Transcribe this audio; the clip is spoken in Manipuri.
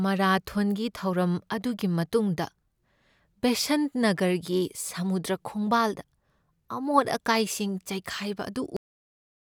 ꯃꯥꯔꯥꯊꯣꯟꯒꯤ ꯊꯧꯔꯝ ꯑꯗꯨꯒꯤ ꯃꯇꯨꯡꯗ ꯕꯦꯁꯟꯠ ꯅꯒꯔꯒꯤ ꯁꯃꯨꯗ꯭ꯔ ꯈꯣꯡꯕꯥꯜꯗ ꯑꯃꯣꯠ ꯑꯀꯥꯏꯁꯤꯡ ꯆꯥꯏꯈꯥꯏꯕ ꯑꯗꯨ